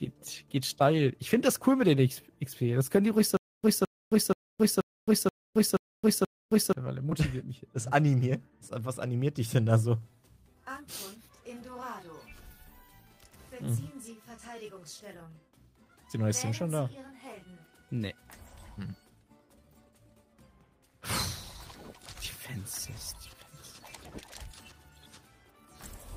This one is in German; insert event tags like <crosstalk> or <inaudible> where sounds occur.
geht, geht steil. Ich finde das cool mit den XP. Das können die ruhig so mittlerweile, motiviert mich. <laughs> Das animiert? Was animiert dich denn da so? Ankunft in Dorado. Beziehen hm. Sie Verteidigungsstellung. Ist die neue Sim schon da? Nee. Hm. Defense ist.